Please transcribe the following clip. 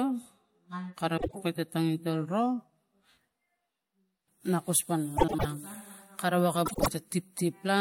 kara buk kita tangintol ro na kus pana kara wok a buk ina ta tiptip la